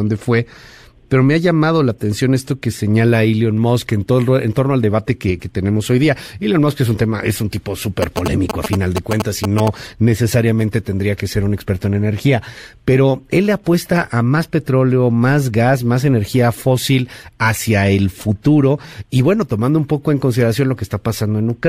dónde fue, pero me ha llamado la atención esto que señala Elon Musk en, todo, en torno al debate que, tenemos hoy día. Elon Musk es un tema, es un tipo súper polémico a final de cuentas y no necesariamente tendría que ser un experto en energía, pero él le apuesta a más petróleo, más gas, más energía fósil hacia el futuro y bueno, tomando un poco en consideración lo que está pasando en